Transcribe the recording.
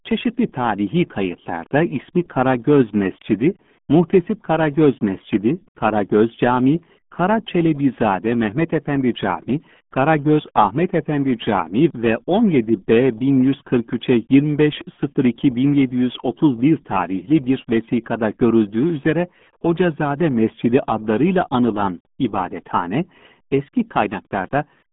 Çeşitli tarihi kayıtlarda ismi Karagöz Mescidi, Muhtesip Karagöz Mescidi, Karagöz Camii, Kara Çelebizade Mehmet Efendi Camii, Karagöz Ahmet Efendi Camii ve 17B 1143'e 2502 1731 tarihli bir vesikada görüldüğü üzere Hocazade Mescidi adlarıyla anılan ibadethane, eski kaynaklarda